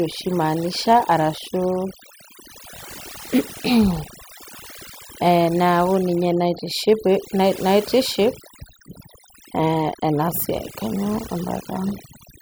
oshi eimaanisha naitiship tenasiai.